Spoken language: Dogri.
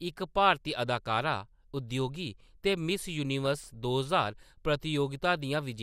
इक भारती अदाकारा, उद्योगी ते मिस यूनिवर्स दो ज्हार प्रतियोगिता दियां